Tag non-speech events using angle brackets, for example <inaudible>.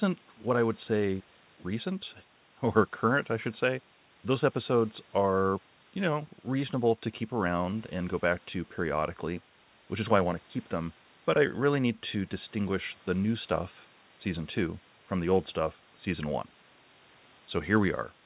isn't what I would say recent <laughs> or current, I should say. Those episodes are, you know, reasonable to keep around and go back to periodically, which is why I want to keep them. But I really need to distinguish the new stuff, season two, from the old stuff, season one. So here we are.